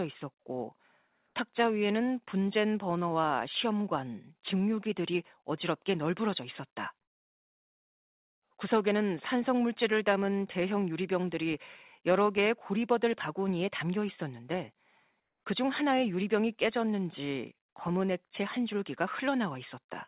있었고 탁자 위에는 분젠 버너와 시험관, 증류기들이 어지럽게 널브러져 있었다. 구석에는 산성물질을 담은 대형 유리병들이 여러 개의 고리버들 바구니에 담겨 있었는데 그 중 하나의 유리병이 깨졌는지 검은 액체 한 줄기가 흘러나와 있었다.